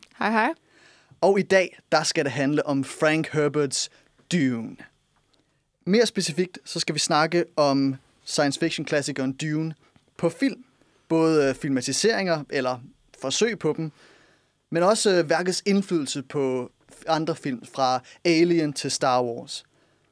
Hej, hej. Og i dag, der skal det handle om Frank Herberts Dune. Mere specifikt, så skal vi snakke om science fiction klassikeren Dune på film. Både øh, filmatiseringer eller forsøg på dem, men også øh, værkets indflydelse på andre film fra Alien til Star Wars.